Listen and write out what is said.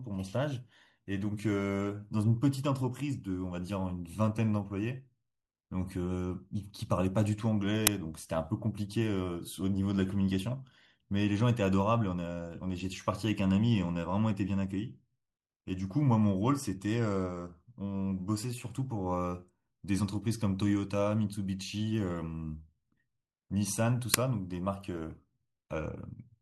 pour mon stage. Et donc, euh, dans une petite entreprise de, on va dire, une vingtaine d'employés, donc euh, ils- qui parlaient pas du tout anglais, donc c'était un peu compliqué euh, au niveau de la communication. Mais les gens étaient adorables. On a, on est, j'ai- je suis parti avec un ami et on a vraiment été bien accueillis. Et du coup, moi, mon rôle, c'était, euh, on bossait surtout pour euh, des entreprises comme Toyota, Mitsubishi, euh, Nissan, tout ça, donc des marques euh, euh,